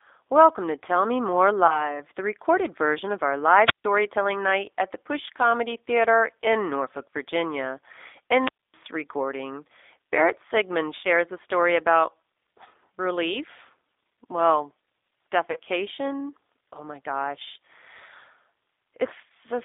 Welcome to Tell Me More Live, the recorded version of our live storytelling night at the Push Comedy Theater in Norfolk, Virginia. In this recording, Barrett Sigmund shares a story about relief, well, defecation. Oh my gosh. It's a